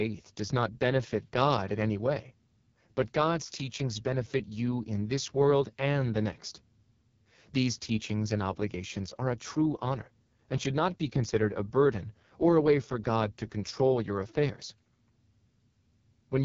faith does not benefit God in any way, but God's teachings benefit you in this world and the next. These teachings and obligations are a true honor and should not be considered a burden or a way for God to control your affairs. When